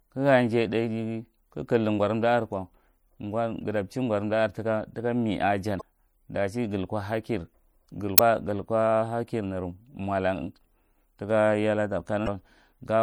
jaye tha gene ghi kaga kuly gar umda are ko gan dachi gar umda ar thika me a jan dachi aguluko hakkir galuko hakkir tuka yaladar ka neghi nan karau wan